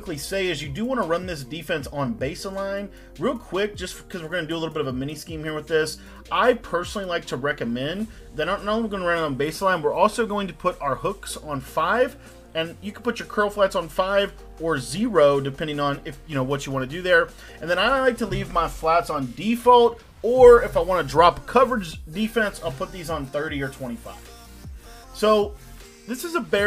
quickly say is you do want to run this defense on base line, real quick, just because we're going to do a little bit of a mini scheme here with this. I personally like to recommend that not only going to run it on baseline, we're also going to put our hooks on five and you can put your curl flats on five or zero depending on if you know what you want to do there and then i like to leave my flats on default or if i want to drop coverage defense i'll put these on 30 or 25 so this is a bear